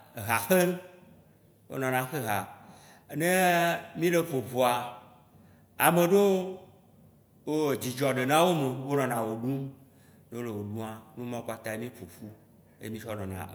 ha xe, wo nɔna xe ha, ne mi le ƒo ʋua, ame ɖewo, wo dzidzɔ ɖona wo me wo nɔna we ɖum. ɖum wãwo numɔ pkatã ye mì ƒoƒu, ye mì tsɔ nɔna